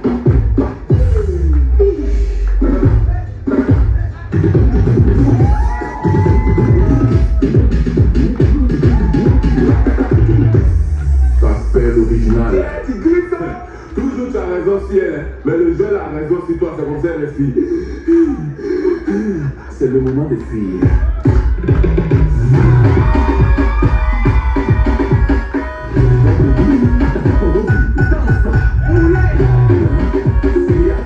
toujours tu as raison si elle, mais le jeune a raison si toi, c'est comme ça C'est le moment de fuir.